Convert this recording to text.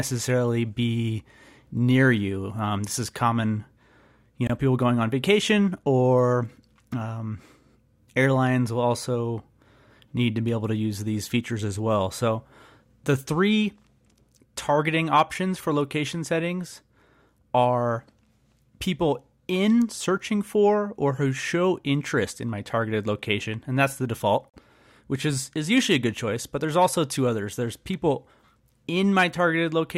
necessarily be near you. Um, this is common, you know, people going on vacation or um, airlines will also need to be able to use these features as well. So the three targeting options for location settings are people in searching for or who show interest in my targeted location, and that's the default, which is is usually a good choice, but there's also two others. There's people in my targeted